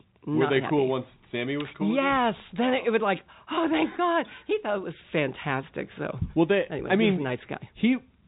Not were they happy. cool once Sammy was cool? Yes. Then it would like, oh, thank God. He thought it was fantastic. So well, they. Anyway, I mean, he's a nice guy. He